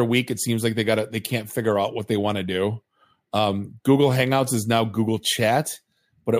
week it seems like they got they can't figure out what they want to do. Um, Google Hangouts is now Google Chat but